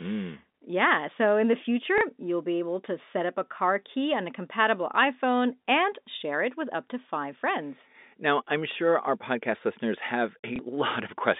Mm. Yeah, so in the future, you'll be able to set up a car key on a compatible iPhone and share it with up to five friends. Now, I'm sure our podcast listeners have a lot of questions